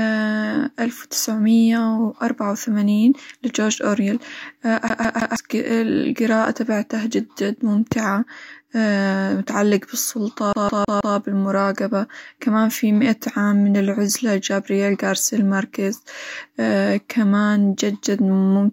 ألف وتسع مية وأربعة وثمانين لجورج أوريال، أحس -ال- القراءة تبعته جد جد ممتعة متعلق بالسلطة، بالمراقبة، كمان في مئة عام من العزلة جابريال جارسيل ماركيز كمان جد جد ممتع،